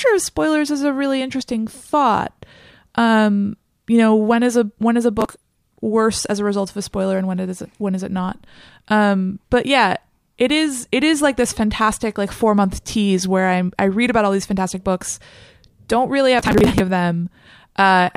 of spoilers is a really interesting thought. Um, you know when is a when is a book worse as a result of a spoiler and when it is when is it not um but yeah it is it is like this fantastic like four month tease where I'm I read about all these fantastic books, don't really have time to read any of them, uh,